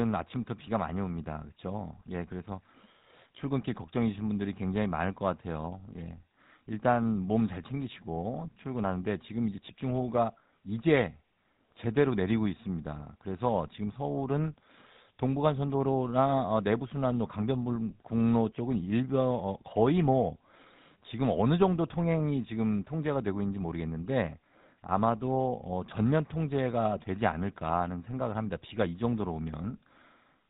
아침부터 비가 많이 옵니다. 그렇죠? 예, 그래서 출근길 걱정이신 분들이 굉장히 많을 것 같아요. 예. 일단 몸 잘 챙기시고 출근하는데 지금 이제 집중호우가 이제 제대로 내리고 있습니다. 그래서 지금 서울은 동부간선도로나 어, 내부순환로, 강변북로 쪽은 일부 어, 거의 뭐 지금 어느 정도 통행이 지금 통제가 되고 있는지 모르겠는데 아마도 어, 전면 통제가 되지 않을까 하는 생각을 합니다. 비가 이 정도로 오면.